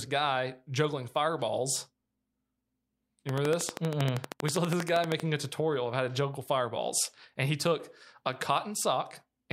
guy juggling fireballs. You remember this? Mm-mm. We saw this guy making a tutorial of how to juggle fireballs, and he took a cotton sock